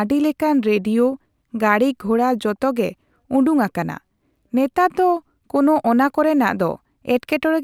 ᱟᱹᱰᱤ ᱞᱮᱠᱟᱱ ᱨᱮᱰᱤᱭᱳ, ᱜᱟᱲᱤᱼᱜᱷᱳᱲᱟ ᱡᱚᱛᱚ ᱜᱮ ᱩᱰᱩᱝᱟᱠᱟᱱᱟ᱾ ᱱᱮᱛᱟᱨ ᱫᱚ ᱠᱳᱳ ᱚᱱᱟ ᱠᱚᱨᱮᱱᱟᱜ ᱫᱚ ᱮᱴᱠᱮᱴᱚᱲᱮ